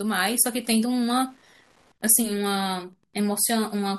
mais, só que tendo uma assim, uma emocion... uma